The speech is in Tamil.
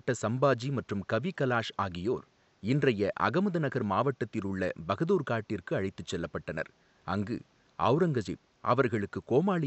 சம்பாஜி மற்றும் கவி கலாஷ் ஆகியோர் இன்றைய அகமதுநகர் மாவட்டத்தில் உள்ள பகதூர்காட்டிற்கு அழைத்துச் செல்லப்பட்டனர், அங்கு அவுரங்கசீப் அவர்களுக்கு கோமாளி